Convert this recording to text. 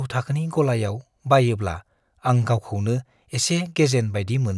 थाखोनि गलायाव बायोब्ला आं गावखौनो एसे गेजेन बायदि मोनो।